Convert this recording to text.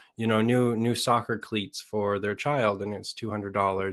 you know new new soccer cleats for their child and it's $200